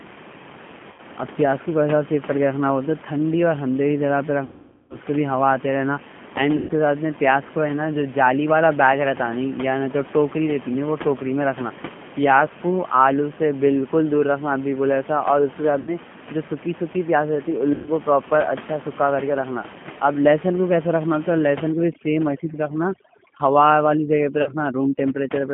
پیاز کو ایسے سیف کرنا بولتا ہے ٹھنڈی اور اندھیری جگہ پر رکھنا اس کے بھی ہوا آتے رہنا اور پیاز کو جالی والا بیگ یعنی ٹوکری میں رکھنا پیاز کو آلو سے بالکل دور رکھنا بولے ایسا سوکی سوکی پیاز رہتی انہوں کو پروپر اچھا سوکھا کرکے رکھنا لیسن کو کیسے رکھنا ہوتا ہے لیسن کو بھی سیم ایسی جگہ رکھنا ہوا والی جگہ پر رکھنا روم ٹیمپریچر پر